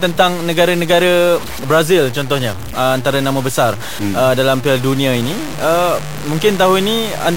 tentang negara-negara Brazil contohnya. Uh, antara nama besar hmm. uh, dalam Piala Dunia ini. Uh, mungkin tahun ini